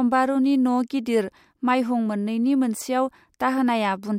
सम्बारूनि न' गिदिर माइहुं मोननैनि मोनसेआव दाहोनाया